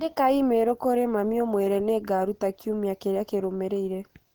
Andĩka i-mīrū kũrĩ mami ũmwĩre nĩ ngaruta kiumia kĩrĩa kĩrũmĩrĩire